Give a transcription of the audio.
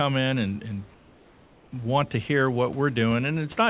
come in and, and want to hear what we're doing. And it's not